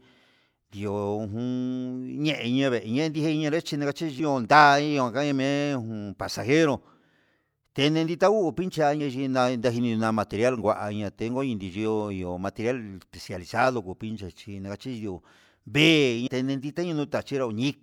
ye ujun ndio ninre nejen chinreda ngachi ndiun nunda ahiyon ngaime'e un pasajero, teni dita uu pincha ayayinia yani material ingua ndetu ndichi yo'o material especialidado ngu pincah chi nangachi ihó vee nichancehre te nakovaitiu